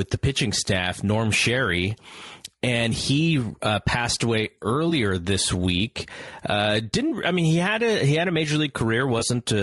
the pitching staff, Norm Sherry. And he uh, passed away earlier this week. Uh, didn't I mean he had a he had a major league career. wasn't